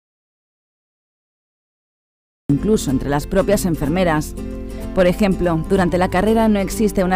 incluso entre las propias enfermeras. Por ejemplo, durante la carrera no existe una